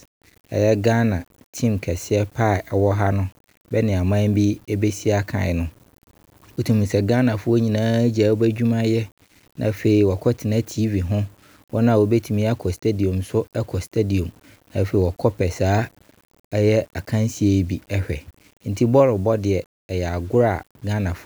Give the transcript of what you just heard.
ɛyɛ 'Ghana team' keseɛ paa ɛwɔ ha no bɛne aman bi bɛsi akan no, wotumi hunu sɛ Ghanafoɔ nyinaa gyae badwuma yɛ na afei wɔakɔ tena 'TV' ho. Wɔn a wɔbɛtumi akɔ 'stadium' na afei wɔkɔ pɛ saa ɛyɛ akansie yi bi ɔhwɛ. Nti bɔɔlɔ bɔ deɛ, ɛyɛ agorɔ a Ghanafoɔ